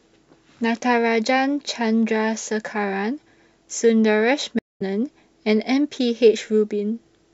Natarajan Chandrasekaran Sundaresh Menon and M P H Rubin